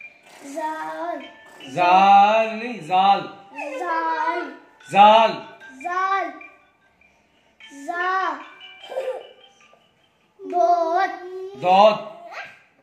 زال زال نہیں زال زال زال زال زال بہت بہت